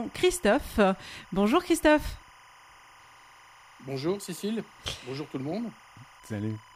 Christophe. Bonjour Christophe. Bonjour Cécile. Bonjour tout le monde. Salut.